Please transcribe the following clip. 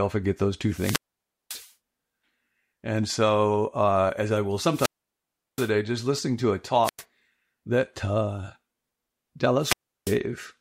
often get those two And so, uh, as I will day just listening to a talk that uh, Dallas gave.